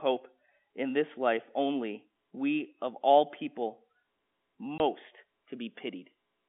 hope in this life only, we of all people most to be pitied.